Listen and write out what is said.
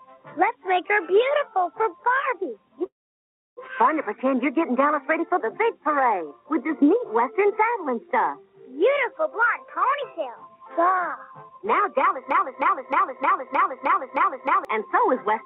Let's make her beautiful for Barbie. It's fun to pretend you're getting Dallas ready for the big parade with this neat western saddle and stuff. Beautiful blonde ponytail. God. Now Dallas And so is Western